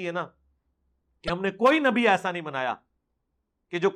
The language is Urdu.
ہے نا کہ ہم نے کوئی نبی ایسا نہیں بنایا کہ جو